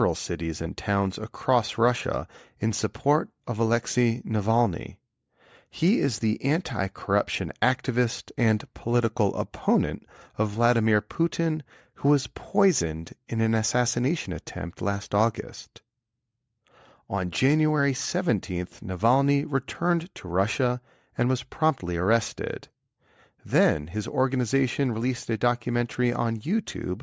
cities and towns across Russia in support of Alexei Navalny. He is the anti corruption activist and political opponent of Vladimir Putin, who was poisoned in an assassination attempt last August. On January 17th, Navalny returned to Russia and was promptly arrested. Then his organization released a documentary on YouTube